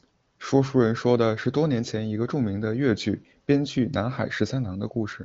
说书人说的是多年前一个著名的粤剧编剧南海十三郎的故事